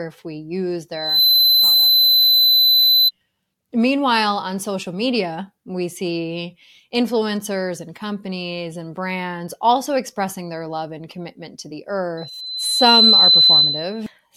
if we use their product or service. Meanwhile, on social media, we see influencers and companies and brands also expressing their love and commitment to the earth. Some are performative,